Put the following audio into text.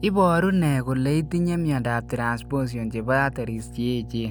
Iporu ne kole itinye miondap Transposition chepo arteries cheechen?